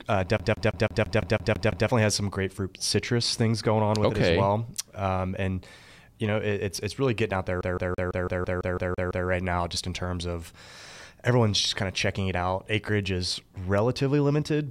uh, definitely has some grapefruit citrus things going on with okay. it as well. Um, and you know, it, it's it's really getting out there right now, just in terms of everyone's just kind of checking it out. Acreage is relatively limited,